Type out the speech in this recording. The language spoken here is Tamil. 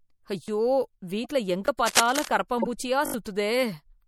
ஐயோ வீட்ல எங்க பாத்தாலும் கரப்பான் பூச்சியா சுத்துதே